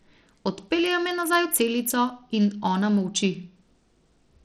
Odpeljejo me nazaj v celico in ona molči.